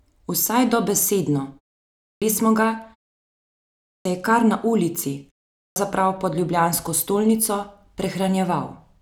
Vsaj dobesedno, ujeli smo ga, se je kar na ulici, pravzaprav pod ljubljansko stolnico, prehranjeval.